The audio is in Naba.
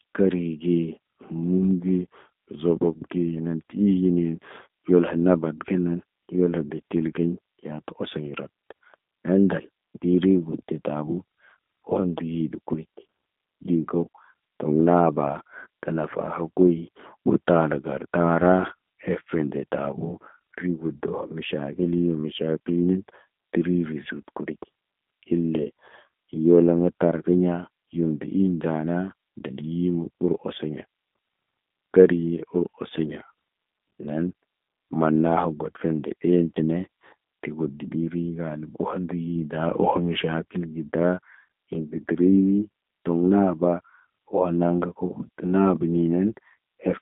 Kəri ge, humum ge, zobob ge nan ti iji neen. Yol han na bad ge nən, tewele deb tilgiɲ, yatu oseɲ rot. Yaandal, iri de got te tabu, ohoŋg ndiji di kuriɟ. Liŋg ko, toŋg naa ba, tə nafaa koy, ultara gar tara, efen de tabu, rigido miʃakili wo miʃakiliɲin. Təri rizik kuɗic, ile yolam mə tarkiɲa, yum de iiŋg daana, deliyiwo oro oseɲa. Kərii o oseɲa, naan maanna got fende een tene. Tigod diɓiri gaani ohoŋg riida ohoŋg miʃaakil gidaa. In git riimi, toŋg naaba, woh naŋgə kə tə naaba niinen,